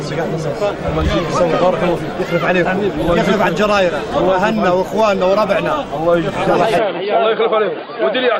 الله فيك يخلف عليكم يخلف على الجراير واهلنا واخواننا وربعنا الله يخلف عليهم ودي